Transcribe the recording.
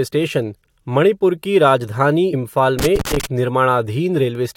station Manipur की राजधानी इम्फाल में एक निर्माणाधीन रेलवे